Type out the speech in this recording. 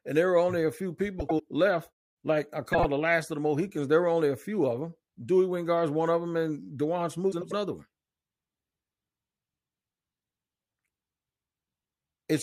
and there were only a few people left. Like I call the last of the Mohicans, there were only a few of them. Dewey Wingard's one of them, and Dawaune Smoot's another one. It's,